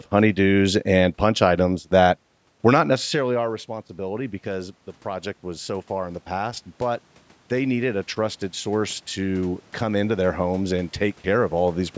honeydews and punch items that were not necessarily our responsibility because the project was so far in the past, but they needed a trusted source to come into their homes and take care of all of these